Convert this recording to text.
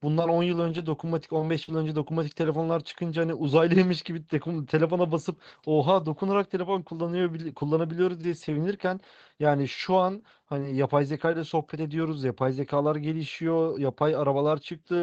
bunlar on yıl önce dokunmatik 15 yıl önce dokunmatik telefonlar çıkınca hani uzaylıymış gibi tekun- telefona basıp oha dokunarak telefon kullanıyor bili- kullanabiliyoruz diye sevinirken yani şu an hani yapay zeka ile sohbet ediyoruz. Yapay zekalar gelişiyor. Yapay arabalar çıktı.